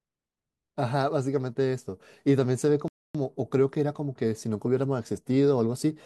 Ajá, básicamente esto. Y también se ve como, o creo que era como que si nunca hubiéramos existido o algo así,